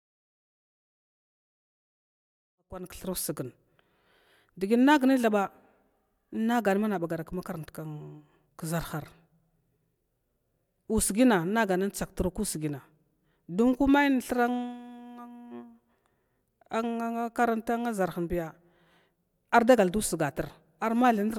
nai km takra ba sosai, don mathankna thug nai kguhna inbagarbag nai kmakarant kʒarhar usgina innagn in tsagru usgina, dun komay thur un un akaranta ʒarhiniya ardagal da usgar armathabinitr